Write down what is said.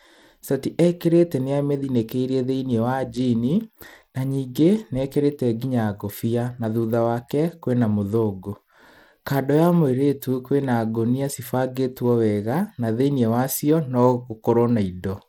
Cati ekĩrĩte nĩa mĩthinĩkĩirie thĩiniĩ wa jini na ningĩ ekĩrĩte nginya ngũbia na thutha wake kwĩna mũthũngũ. Kando ya mũirĩtu kwĩna ngũnia cibangĩtwo wega na thĩiniĩ wacio no gũkorwo na indo.